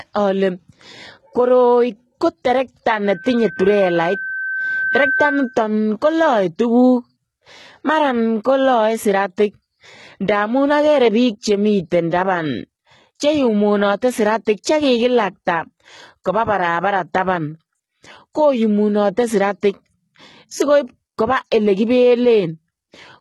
ole koroi koterekta netinye turelait, terekta initon koloe tuguk maran koloe siratik ndamun okere bik chemiten taban cheyumunote siratik chekikolakta kobaa barabara taban koyuminote siratik sikoib kobaa ele kibelen